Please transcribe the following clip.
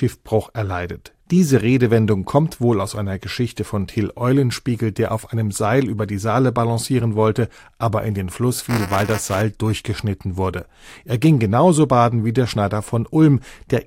Schiffbruch erleidet. Diese Redewendung kommt wohl aus einer Geschichte von Till Eulenspiegel, der auf einem Seil über die Saale balancieren wollte, aber in den Fluss fiel, weil das Seil durchgeschnitten wurde. Er ging genauso baden wie der Schneider von Ulm, der